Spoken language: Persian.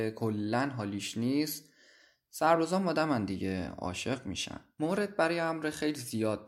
کلا حالیش نیست سربازا مادمن دیگه عاشق میشن مورد برای امر خیلی زیاد